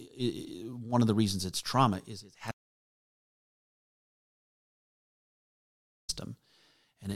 One of the reasons it's trauma is it hasn't system and it